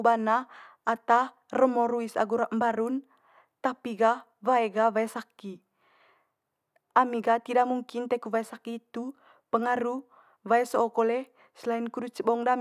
bana ata remo ruis agu mbaru'n, tapi gah wae gah wae saki. Ami tidak mungkin teku wae saki hitu pengaru wae so'o kole selain kudu cebong